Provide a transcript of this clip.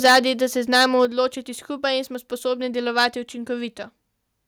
pokazati, da se znamo odločati skupaj in smo sposobni delovati učinkovito.